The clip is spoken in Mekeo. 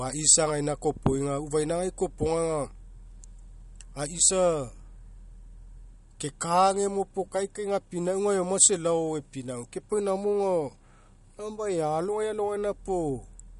aisa gaina kopoi aga ufuinagai kopoga aga aisa keka agemo puo kai kai gapinauga eomaaga isa elao epinauga, pau namo aga number ealogai alogaina puo